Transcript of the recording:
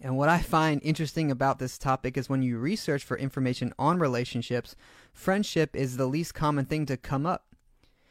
And what I find interesting about this topic is when you research for information on relationships, friendship is the least common thing to come up.